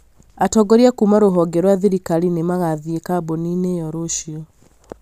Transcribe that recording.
Atongoria kuuma ruhonge rwa thirikari nĩ magathiĩ kambuni-inĩ ĩyo rũciũ